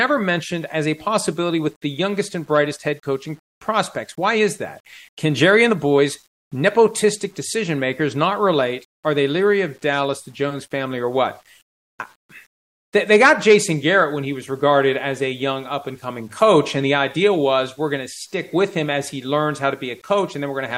never mentioned as a possibility with the youngest and brightest head coaching prospects. Why is that? Can Jerry and the boys, nepotistic decision makers, not relate? Are they leery of Dallas, the Jones family, or what? they, got Jason Garrett when he was regarded as a young up and coming coach. And the idea was we're going to stick with him as he learns how to be a coach. And then we're going to